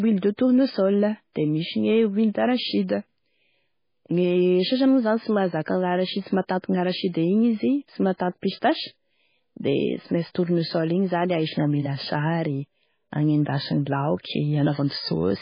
huile de tournesol da misy gne huile d'arachides, gne sasany moa zany sy mahazaka sy mahatanty e huile d'arachides igny izy sy mahatanty pistache da tsy maintsy tournesol igny zany ahisigny ame lasary, agnendasany laoky, hanaovagny saosy.